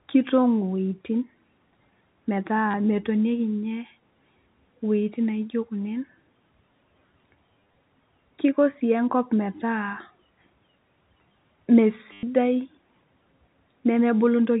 kitong'u iwuejitin metaa metonieki ninye iwuejitin neijo kunene. keiko sii enkop metaa mesidai, nemebulu